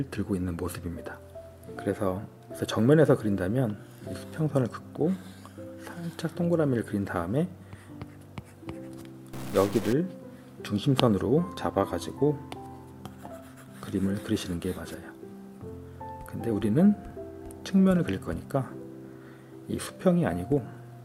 들고 있는 모습입니다. 그래서 정면에서 그린다면 수평선을 긋고 살짝 동그라미를 그린 다음에 여기를 중심선으로 잡아 가지고 그림을 그리시는 게 맞아요 근데 우리는 측면을 그릴 거니까 이 수평이 아니고